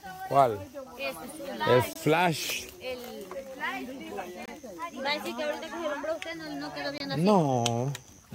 ¿Cuál? El flash. El flash. Va que ahorita que se rompió usted no, quedó viendo así. No.